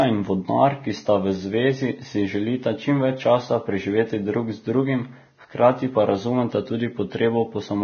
in vodnar, ki sta v zvezi, si želita čim več časa preživeti drug z drugim, hkrati pa razumeta tudi potrebo po